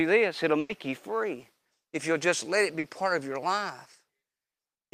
this it'll make you free if you'll just let it be part of your life.